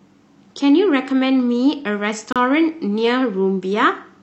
can you recommend me a restaurant near Rumbia